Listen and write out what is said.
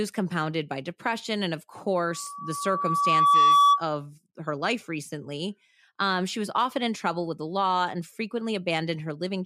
compounded by depression and of course the circumstances of her life recently um, she was often in trouble with the law and frequently abandoned her living